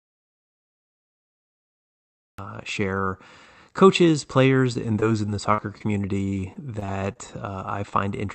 the uh, share coaches, players, and those in the soccer community that uh, I find